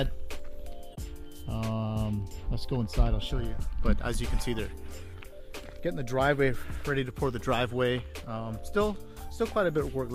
Um, let's go inside, I'll show you. But as you can see they're getting the driveway ready to pour the driveway. Um, still, still quite a bit of work